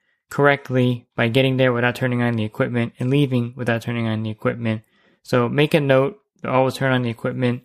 correctly by getting there without turning on the equipment and leaving without turning on the equipment. So make a note to always turn on the equipment